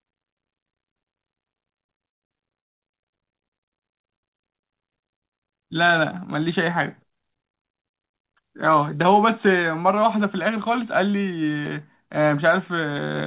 لا لا ماليش اي حاجه اه ده هو بس مرة واحدة في الآخر خالص قال لي آه مش عارف آه